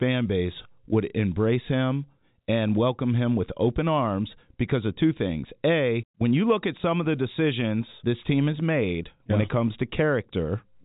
fan base would embrace him and welcome him with open arms because of two things. A, when you look at some of the decisions this team has made yeah. when it comes to character,